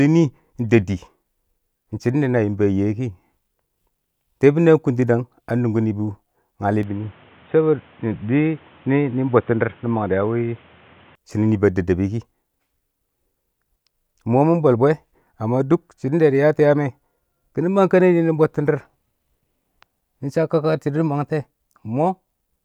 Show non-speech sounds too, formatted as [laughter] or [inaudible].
nɪ ɪng dɛbdɪ.ɪng shɪdɔn da na yɪmbɔ a yɪ yɛ kɪ,Tɛɛbʊn nɪyɛ a kʊntɪ dang a nungi nɪ bʊ ngalɪ bɪnɪ sho dɪ nɪ bɔttɪn dɪrr nɪ mangdɛ a wɪ shɪnɪn nɪ ba dəb dəb bɪ kɪ ɨng mɔ mɪn bwɛl bwɛ, [unintelligible] shɪdɔn da dɪ yatɔ yammɛ kɪ mang kɛnɛdɪ nɪ bɔttɪn dɪrr, nɪ shak kaka dɪ shɪdɔ nɪ mangtɛ, mɔ